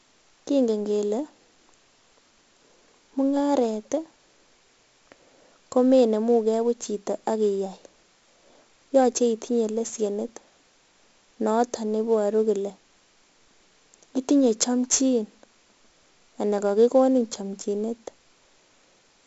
kingen kele mung'aret komenemugee buch chito agiyai yooche itinye leshenit noton neboru kole itinye chomchin anan kogigonin chomchinet